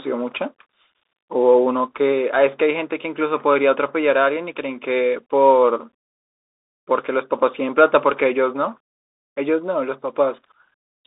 mucha. O uno que, ah, es que hay gente que incluso podría atropellar a alguien y creen que por, porque los papás tienen plata, porque ellos no, ellos no, los papás,